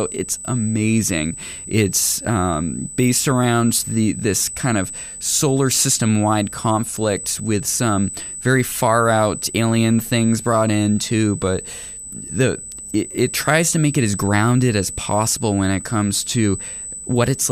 It's amazing. It's um, based around the this kind of solar system wide conflict with some very far out alien things brought in too, but the it, it tries to make it as grounded as possible when it comes to what it's